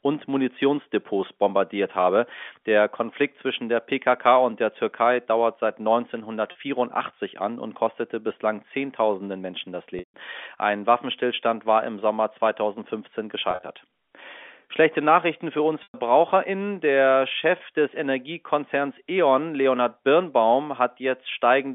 und Munitionsdepots bombardiert habe. Der Konflikt zwischen der PKK und der Türkei dauert seit 1984 an und kostete bislang Zehntausenden Menschen das Leben. Ein Waffenstillstand war im Sommer 2015 gescheitert. Schlechte Nachrichten für uns VerbraucherInnen. Der Chef des Energiekonzerns E.ON, Leonhard Birnbaum, hat jetzt steigende